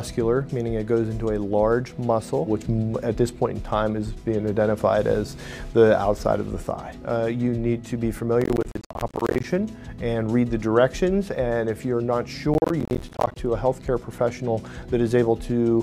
intramuscular, meaning it goes into a large muscle, which at this point in time is being identified as the outside of the thigh. Uh, you need to be familiar with its operation and read the directions, and if you're not sure, you need to talk to a healthcare professional that is able to